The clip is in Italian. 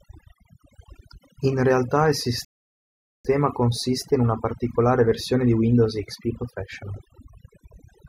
In realtà il sistema consiste in una particolare versione di Windows XP Professional.